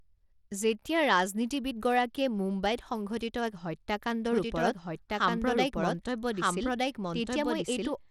যেতিয়া ৰাজনীতিবিদগৰাকীয়ে মুম্বাইত সংঘটিত এক হত্যাকাণ্ডৰ ওপৰত সাম্প্ৰদায়িক মন্তব্য দিছিল তেতিয়া মই এইটো